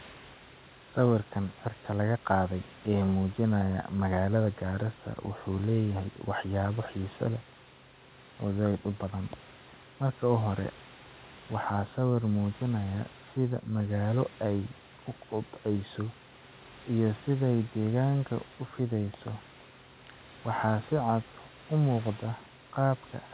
Sawirkan cirka laga qaaday ee muujinaya magaalada Garissa wuxuu leeyahay waxyaabo xiiso leh oo badan. Marka hore, waa sawir muujinaya sida magaalo ay u kobcayso iyo sida ay deegaanka u fidaysay. Waxaa si cad u muuqda qaabka